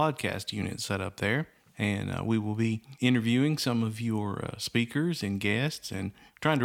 podcast unit set up there. And uh, we will be interviewing some of your uh, speakers and guests and trying to